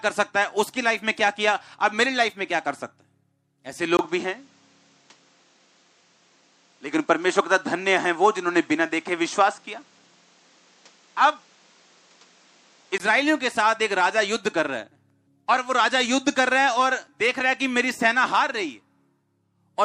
कर सकता है उसकी लाइफ में क्या किया अब मेरी लाइफ में क्या कर सकता है ऐसे लोग भी हैं लेकिन परमेश्वर का धन्य है वो जिन्होंने बिना देखे विश्वास किया अब इसराइलियों के साथ एक राजा युद्ध कर रहा है और वो राजा युद्ध कर रहा है और देख रहा है कि मेरी सेना हार रही है और